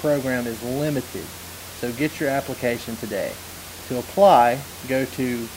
program is limited, so get your application today. To apply, go to